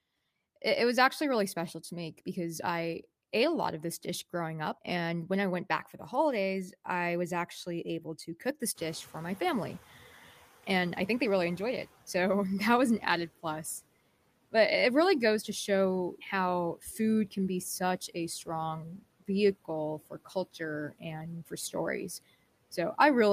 it, it was actually really special to make because I ate a lot of this dish growing up. And when I went back for the holidays, I was actually able to cook this dish for my family. And I think they really enjoyed it. So that was an added plus. But it really goes to show how food can be such a strong vehicle for culture and for stories. So I really